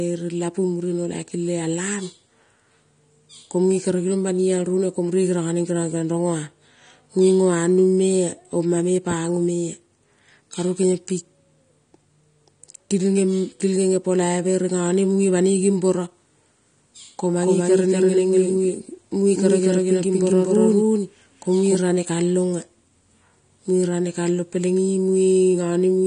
ri lapun mure no laiki le al ano. Ko munge kere ainong banial rune ko mure geriong aneng rong oa nge ngo anong mea, omame pa go mea karu kengiang ping kilngem kilnge nge polaive ere ngane munge banoi gimbora, ko mange kere neng ngel mue kere geniong ping gimbora roni ko mue ranekalong a mue ranekalong, peleng ing mue gane